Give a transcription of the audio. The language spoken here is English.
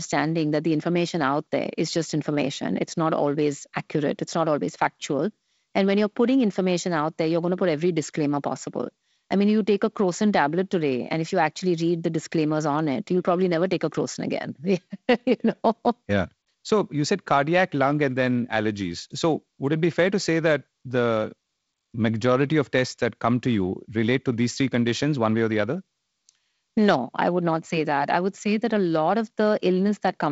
understanding that the information out there is just information. It's not always accurate. It's not always factual. And when you're putting information out there, you're going to put every disclaimer possible. I mean, you take a Crocin tablet today, and if you actually read the disclaimers on it, you'll probably never take a Crocin again. you know? Yeah. So you said cardiac, lung, and then allergies. So would it be fair to say that the majority of tests that come to you relate to these three conditions, one way or the other? No, I would not say that. I would say that a lot of the illness that